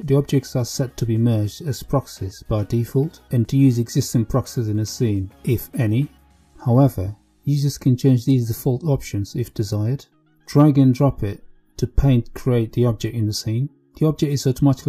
the objects are set to be merged as proxies by default and to use existing proxies in a scene, if any. However, users can change these default options if desired. Drag and drop it to paint create the object in the scene. The object is automatically